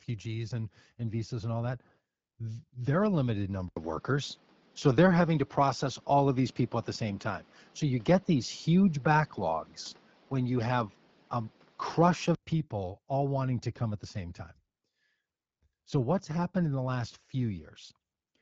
refugees and, and visas and all that, they're a limited number of workers. So they're having to process all of these people at the same time. So you get these huge backlogs when you have a crush of people all wanting to come at the same time. So, what's happened in the last few years